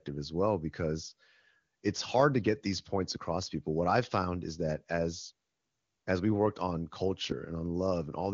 as well because it's hard to get these points across people what i've found is that as as we worked on culture and on love and all